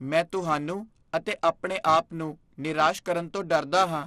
ਮੈਂ ਤੁਹਾਨੂੰ ਅਤੇ ਆਪਣੇ ਆਪ ਨੂੰ ਨਿਰਾਸ਼ ਕਰਨ ਤੋਂ ਡਰਦਾ ਹਾਂ।